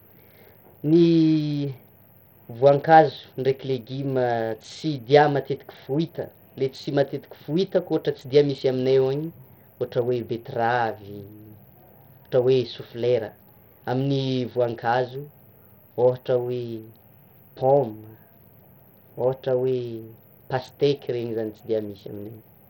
Ny voankazo ndreky legioma tsy dia matetika foita, le tsika matetika foita fô ohatra tsy de misy aminay, ohatra hoe: betterave, ohatra hoe choux fleurs; amin'ny voankazo: ohatra paoma, ohatra hoe pasteky reny zany tsy dia misy aminay